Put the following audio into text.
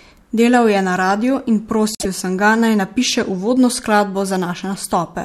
Delal je na radiu in prosil sem ga, naj napiše uvodno skladbo za naše nastope.